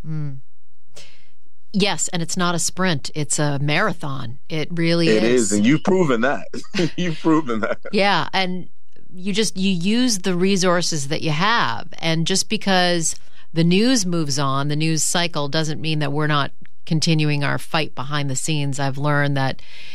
Mm. Yes, and it's not a sprint; it's a marathon. It really it is. is and you've proven that. you've proven that. Yeah, and you just you use the resources that you have, and just because the news moves on, the news cycle doesn't mean that we're not continuing our fight behind the scenes. I've learned that